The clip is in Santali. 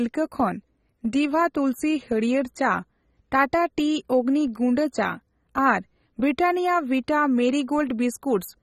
ᱛᱟᱹᱞᱠᱟᱹ ᱠᱷᱚᱱ ᱰᱤᱵᱷᱟ ᱛᱩᱞᱥᱤ ᱦᱟᱹᱲᱭᱟᱹᱨ ᱪᱟ, ᱴᱟᱴᱟ ᱴᱤ ᱚᱜᱱᱤ ᱜᱩᱰᱟᱹ ᱪᱟ ᱟᱨ ᱵᱨᱤᱴᱟᱱᱱᱤᱭᱟ ᱵᱷᱤᱴᱟ ᱢᱮᱨᱤ ᱜᱳᱞᱰ ᱵᱤᱥᱠᱩᱴᱥ